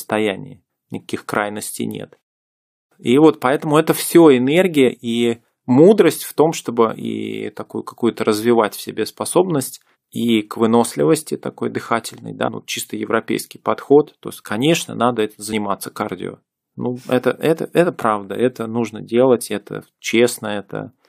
состоянии, никаких крайностей нет. И вот поэтому это все энергия и мудрость в том, чтобы и такую какую-то развивать в себе способность и к выносливости такой дыхательный, да, ну чисто европейский подход. То есть, конечно, надо это заниматься кардио. Ну, это, это, это правда, это нужно делать, это честно, это